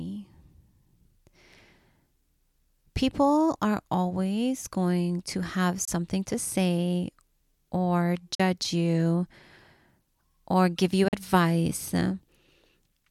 people are always going to have something to say or judge you or give you advice.